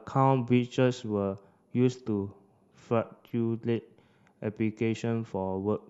account breaches were used to application for work